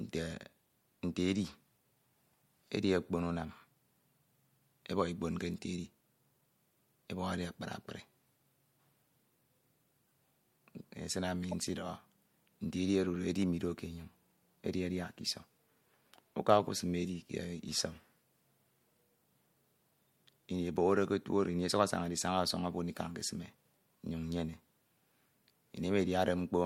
Nte edi, edi okpon unam tutu, ebọk ikponke nte edi, ebọk edi akpri akpri enyesin ami nsidọhọ nte edi, edi imidokke enyoñ, edi adia k'isọñ. Uka ukesima edi ke isọñ. Ini ebohode k'otu oro ini esuk asañade isañ ọsọsọñ owu ndika nkesime e nnyuñ nnyene e, ini emi ediade mkpo